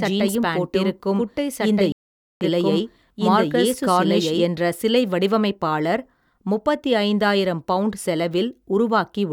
jeans பேண்ட்டும் குட்டை சட்டையும் போட்டிருக்கும் இந்த சிலையை மார்கஸ் கார்னிஷ் என்ற சிலை வடிவமைப்பாளர் முப்பத்தி ஐந்தாயிரம் பவுண்ட் செலவில் உருவாக்கி